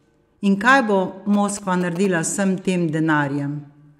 In kaj bo Moskva naredila z vsem tem denarjem?